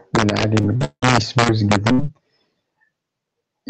D lεali mliḥ w' ismuzegten